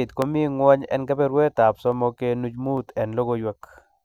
komiten ngwony en keberuet ab somok kenuch muuch en logoiywek